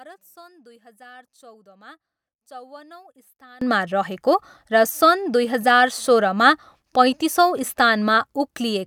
भारत सन् दुई हजार चौधमा चौवन्नौँ स्थानमा रहेको र सन् दुई हजार सोह्रमा पैँतिसौँ स्थानमा उक्लिएको